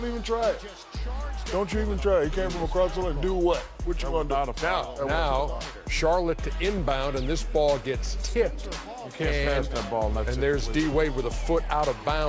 even try it. Don't you even try. He came from across the lane. Do what? Which one? Not to foul. Now, now Charlotte to inbound, and this ball gets tipped can't pass that ball. And, and there's D Wade with a foot out of bounds